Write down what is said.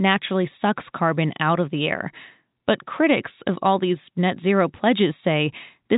naturally sucks carbon out of the air. But critics of all these net zero pledges say this